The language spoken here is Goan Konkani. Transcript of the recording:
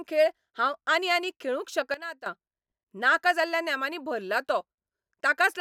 खेळ हांव आनी आनी खेळूंक शकना आतां. नाका जाल्ल्या नेमांनी भरला तो. ताकाच